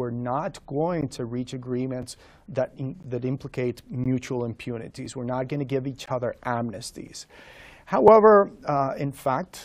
we're not going to reach agreements that, in, that implicate mutual impunities. We're not going to give each other amnesties. However, uh, in fact,